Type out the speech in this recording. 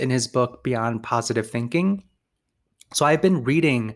in his book Beyond Positive Thinking. So I've been reading